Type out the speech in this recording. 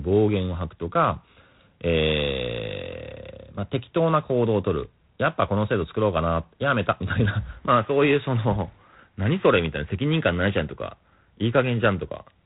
暴言を吐くとか、えー、まあ適当な行動をとる。やっぱこの制度作ろうかな、やめた、みたいな。まあそういうその、何それみたいな責任感ないじゃんとか、いい加減じゃんとか、